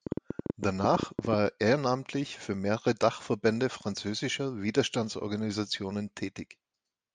Danach war er ehrenamtlich für mehrere Dachverbände französischer Widerstandsorganisationen tätig.